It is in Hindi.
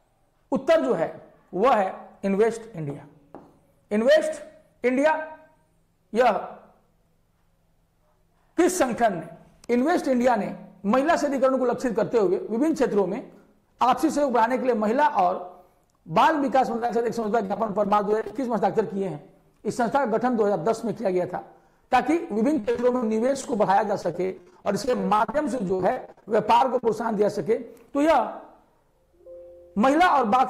उत्तर जो है वह है इन्वेस्ट इंडिया इन्वेस्ट इंडिया यह किस संगठन ने इन्वेस्ट इंडिया ने महिला शहरीकरण को लक्षित करते हुए विभिन्न क्षेत्रों में आपसी सहयोग बढ़ाने के लिए महिला और बाल विकास मंत्रालय के साथ एक समझौता ज्ञापन पर मार्च दो में हस्ताक्षर किए हैं इस संस्था का गठन 2010 में किया गया था ताकि विभिन्न क्षेत्रों में निवेश को बढ़ाया जा सके और इसके माध्यम से जो है व्यापार को प्रोत्साहन दिया सके तो यह महिला और बाक्स